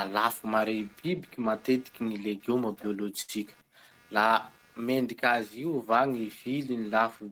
lafo mare bibiky matetiky gny legioma biolojika. La mendriky azy io va gny viliny lafo